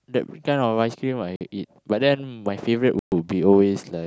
that kind of ice-cream I eat but then my favourite will be always like